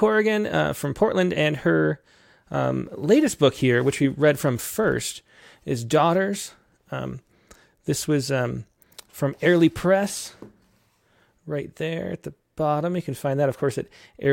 Corrigan uh, from Portland, and her um, latest book here, which we read from first, is Daughters. Um, this was um, from Airlie Press, right there at the bottom. You can find that, of course, at